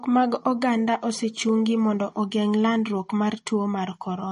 mag oganda osechungi mondo ogeng' landruok mar tuo mar corona.